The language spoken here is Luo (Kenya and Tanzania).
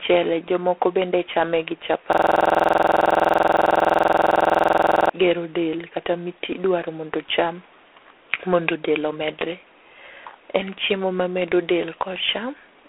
mchele jo moko bende chame gi chapat, gero del kata mi idwaro mondo ocham mondo del omedre. En chiemo ma medo del ka ocham